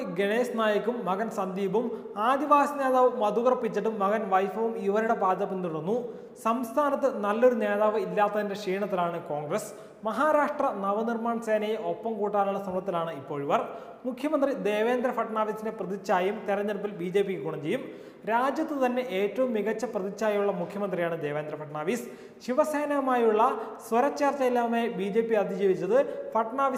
ഗണേശ് നായിക്കും മകൻ സന്ദീപും ആദിവാസി നേതാവ് മധുകർ പിച്ചട്ടും മകൻ വൈഫവും ഇവരുടെ പാത പിന്തുടർന്നു സംസ്ഥാനത്ത് നല്ലൊരു നേതാവ് ഇല്ലാത്തതിന്റെ ക്ഷീണത്തിലാണ് കോൺഗ്രസ് മഹാരാഷ്ട്ര നവനിർമ്മാൺ സേനയെ ഒപ്പം കൂട്ടാനുള്ള ശ്രമത്തിലാണ് ഇപ്പോൾ ഇവർ മുഖ്യമന്ത്രി ദേവേന്ദ്ര ഫട്നാവിസിന്റെ പ്രതിച്ഛായും തെരഞ്ഞെടുപ്പിൽ ബി ജെ പിക്ക് ഗുണം ചെയ്യും രാജ്യത്ത് തന്നെ ഏറ്റവും മികച്ച പ്രതിച്ഛായുള്ള മുഖ്യമന്ത്രിയാണ് ദേവേന്ദ്ര ഫട്നാവിസ് ശിവസേനയുമായുള്ള സ്വരച്ചേർച്ചയില്ലാമയെ ബി ജെ പി അതിജീവിച്ചത് ഫട്നാവിസിന്റെ